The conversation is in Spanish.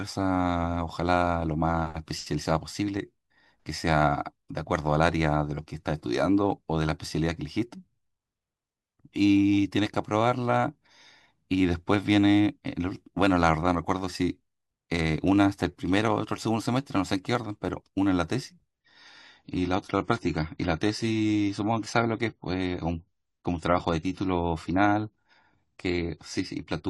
empresa, ojalá lo más especializada posible, que sea de acuerdo al área de lo que estás estudiando o de la especialidad que elegiste. Y tienes que aprobarla Y después viene, el ul- bueno, la verdad no recuerdo si eh, una hasta el primero o otro el segundo semestre, no sé en qué orden, pero una en la tesis y la otra en la práctica. Y la tesis, supongo que sabe lo que es, pues un, como un trabajo de título final, que sí, sí, pla- tú